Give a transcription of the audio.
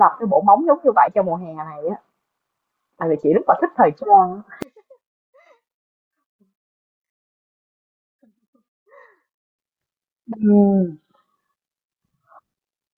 lập cái bộ móng giống như vậy cho mùa hè này á tại vì chị rất là thích thời trang ừ,